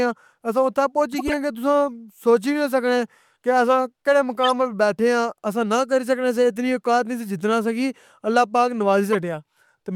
گیاں۔ اسساں اتھت پہنچی گیاں کے تساں سوچی وی نیا سکنے۔ کے اسساں کیژے مقام اپر بیٹھے آں۔ اسساں نا کری سکنے سے اتنی اوقات نا سی کے جتنی اللہ پاک اسساں کی نوازی چھڈیا۔ تی